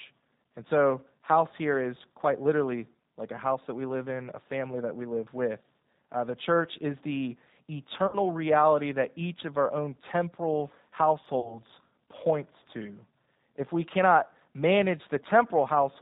And so, house here is quite literally like a house that we live in, a family that we live with. Uh, the church is the eternal reality that each of our own temporal households points to. If we cannot manage the temporal household,